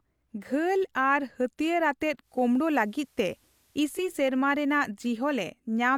ᱜᱷᱟᱹᱞ ᱟᱨ ᱦᱟᱹᱛᱭᱟᱹᱨ ᱟᱛᱮᱫ ᱠᱳᱢᱲᱳ ᱞᱟᱹᱜᱤᱫ ᱛᱮ ᱤᱥᱤ ᱥᱮᱨᱢᱟ ᱨᱮᱱᱟᱜ ᱡᱤᱦᱚᱞ ᱮ ᱧᱟᱢ